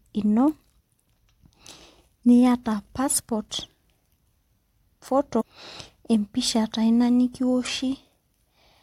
ino. niyata passport photo empisha taa Ina nikioshi